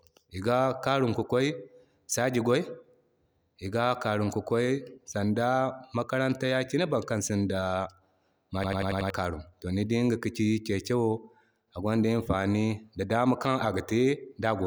iga karum ki kway saaji gway, iga karum ki kway sanda makaranta yakine boro kan sin da mashin karum. To ni dii iŋga ka ci Keke wo agwanda imfani di dama kan aga te da go